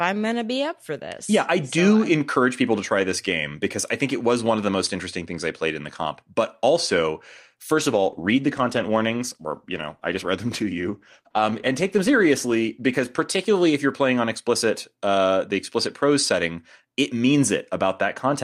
I'm going to be up for this. Yeah, I so do I'm- encourage people to try this game because I think it was one of the most interesting things I played in the comp. But also, first of all, read the content warnings, or, you know, I just read them to you, um, and take them seriously because, particularly if you're playing on explicit, uh, the explicit prose setting, it means it about that content